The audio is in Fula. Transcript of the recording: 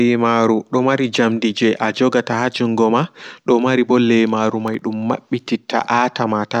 Lemaaru domari jamdi jei ajogata ha jungoma domariɓo lemaaru mai dum maɓɓititta atama ta